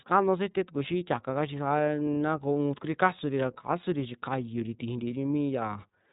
sukana ceite tuku xii tiakaka chii saa na koo u'un tukuri, kaasuri chi kayuri tijii ntiri mia yaa k